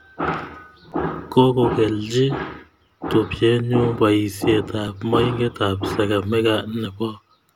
Kokokelchi tupnye nyu poisyet ap moinget ap sagamik nepo